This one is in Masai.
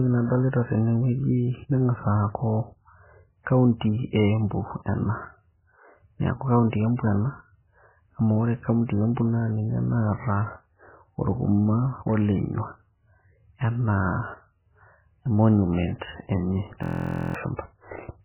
nadolita tenewueji neng'as aaku kaunti e embu ena, neeku kaunti e embu ena amu ore kaunti e embu naa ninye naata oruma olenyua enaa monument enye oolashumpa